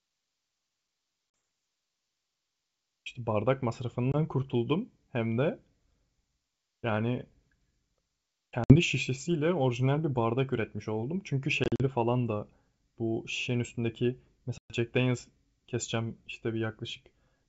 İşte bardak masrafından kurtuldum. Hem de yani kendi şişesiyle orijinal bir bardak üretmiş oldum. Çünkü şeyleri falan da bu şişenin üstündeki mesela Jack Daniels keseceğim işte bir yaklaşık